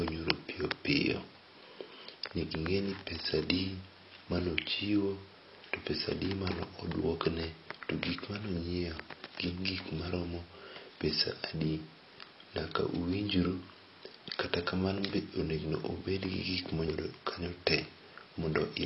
konyoru piyo piyo. Nyaka ing'e ni pesa adi mane ochiwo. To pesa adi mane odwokne. To gik mane onyiew gin gik maromo pesa adi. Nyaka uwinjru kata kamano be onego obed gi gik moyudo kanyo te mondo